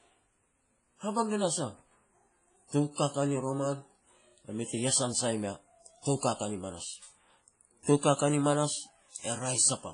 habang ne na sah. Tou kaka ni roman e mei ta iasan sai mea tou kaka ni manas, tou kaka ni manas e raeh sapang.